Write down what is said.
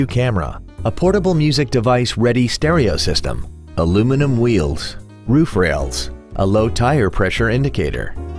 camera, a portable music device ready stereo system, aluminum wheels, roof rails, a low tire pressure indicator,